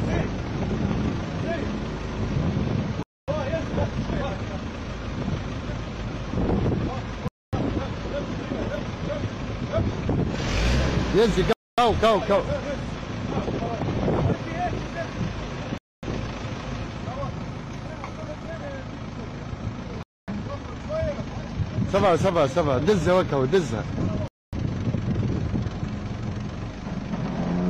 Yes, you go, go, go. سبعة سبعة سبعة دزها وكا ودزها